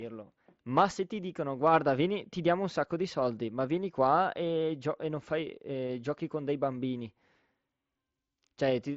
capirlo ma se ti dicono, guarda, vieni, ti diamo un sacco di soldi, ma vieni qua e, gio- e non fai, eh, giochi con dei bambini. Cioè, ti,